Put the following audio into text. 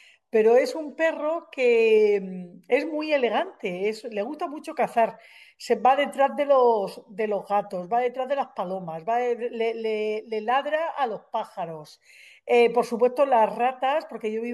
pero es un perro que mm, es muy elegante, es, le gusta mucho cazar, se va detrás de los, de los gatos, va detrás de las palomas, va de- le, le- le ladra a los pájaros. Eh, por supuesto, las ratas, porque yo vivo